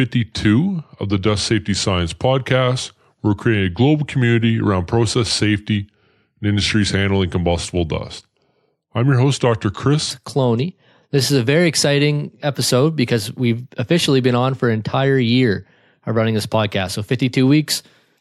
52 of the Dust Safety Science Podcast. We're creating a global community around process safety and industries handling combustible dust. I'm your host, Dr. Chris Cloney. This is a very exciting episode because we've officially been on for an entire year of running this podcast. So 52 weeks.